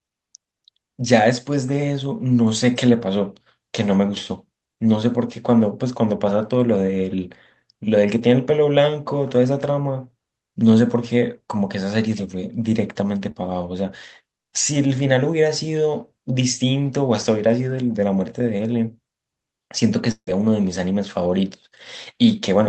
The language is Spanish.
ya después de eso, no sé qué le pasó, que no me gustó. No sé por qué cuando, pues cuando pasa todo lo del, lo del que tiene el pelo blanco, toda esa trama, no sé por qué, como que esa serie se fue directamente para abajo. O sea, si el final hubiera sido distinto o hasta hubiera sido el de la muerte de L. Siento que uno de mis animes favoritos. Y que bueno,